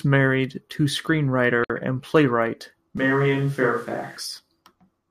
married to screenwriter and playwright Marion Fairfax.